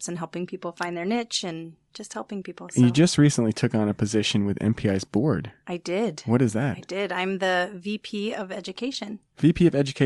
and helping people find their niche and just helping people. So. You just recently took on a position with MPI's board. I did. What is that? I did. I'm the VP of Education. VP of Education.